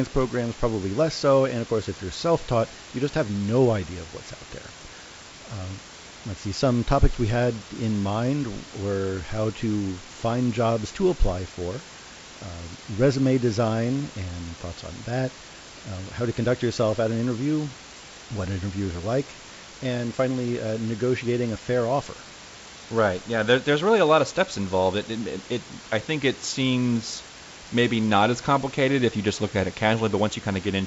programs probably less so, and of course, if you're self-taught, you just have no idea of what's out there. Um, let's see, some topics we had in mind were how to find jobs to apply for, uh, resume design, and thoughts on that, uh, how to conduct yourself at an interview, what interviews are like, and finally uh, negotiating a fair offer. Right. Yeah. There, there's really a lot of steps involved. It, it, it, I think it seems maybe not as complicated if you just look at it casually, but once you kind of get